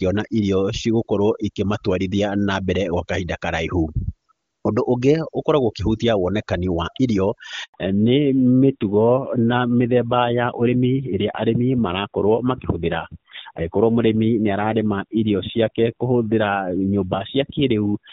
irio cigũkorwo cikĩmatwarithia na mbere gwa kahinda karaihu, ũndũ ũngĩ ũkoragwa ũkĩhutia wonekani wa irio nĩ mĩtugo na mĩthemba ya ũrĩmi rĩrĩa arĩmi marakorwo makĩhũthĩra agĩkorwo mũrĩmi niararĩma irio ciake kũhũthĩra nyũmba ciakĩrĩu